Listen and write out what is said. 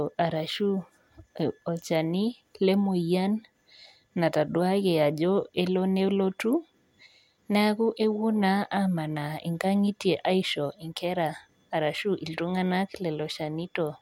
arashu olchani lemoyiani nataduaki ajo elo nelotu neku epuo naa amanaa nkangitie aisho nkera ashu iltunganak lelo shanito